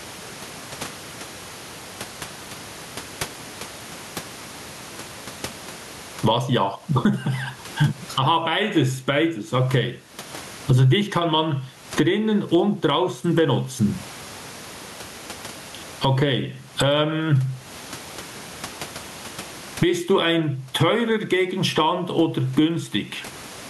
Was ja? Aha, beides, beides, okay. Also dich kann man drinnen und draußen benutzen. Okay. Ähm, bist du ein teurer Gegenstand oder günstig?